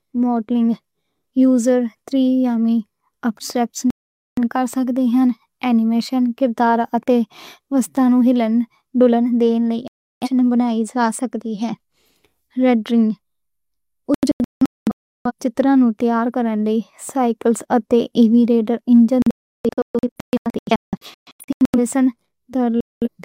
Modelling, user interface نوں کر سکدی ہے۔ انیمیشن وچ کردار اتے واستاں نوں ہلّن بلّن دینے لئی بنائی جا سکدی ہے۔ رینڈرنگ اُچ کوالٹی چِتراں نوں تیار کرن لئی سائیکلز اتے اِنٹرنل انجن توں ورتی جاندی ہے۔ سِمولیشن تے